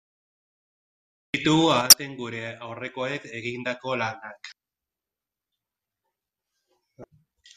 Ez ditugu ahazten gure aurrekoek egindako lanak.